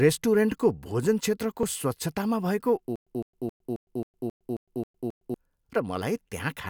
रेस्टुरेन्टको भोजन क्षेत्रको स्वच्छतामा भएको र मलाई त्यहाँ खान